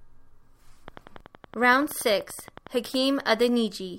Round 6, Hakeem Adeniji,